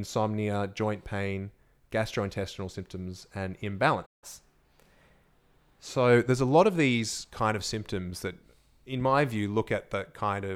insomnia, joint pain, gastrointestinal symptoms, and imbalance. So there's a lot of these kind of symptoms that, in my view, look at the kind